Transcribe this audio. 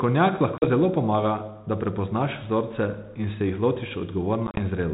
Strokovnjak lahko zelo pomaga, da prepoznaš vzorce in se jih lotiš odgovorno in zrelo.